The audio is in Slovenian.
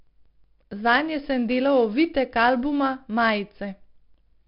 Zanje sem delal ovitek albuma, majice ...